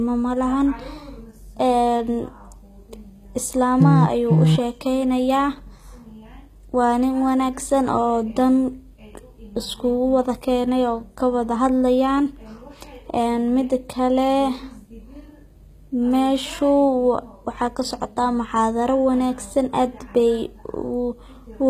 tima malahan, islamaha ayu ushekeynaya waa nin wanagsan oo dan iskugu wadakene oo kawada hahadlayan, midi kale meshu maxa kasocota muxadara wanagsan , ad bay